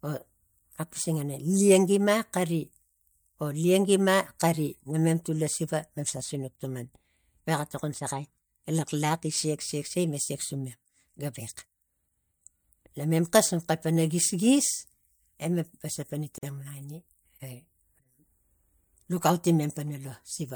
o nak pisangen tang pana liang gi ma xari liang gima xari namem tul lo giva memsa sinuk tuman vexa tokon saxai elaxlax gi siak siak siak ima saik sumem gavex namem xas mem xalapa ngma gisgisemem pasa pari tang mani e mem lukauti mem pana lo siva